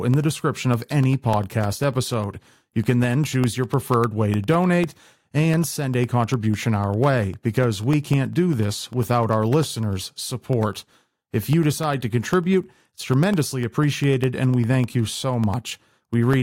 in the description of any podcast episode. You can then choose your preferred way to donate and send a contribution our way because we can't do this without our listeners' support. If you decide to contribute, it's tremendously appreciated, and we thank you so much. We read